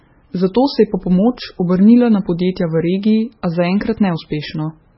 Zato se je po pomoč obrnila na podjetja v regiji, a zaenkrat neuspešno.